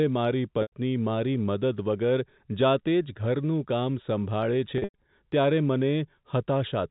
મારી પત્ની મારી મદદ વગર જાતે જ ઘરનું કામ સંભાળે છે ત્યારે મને હતાશા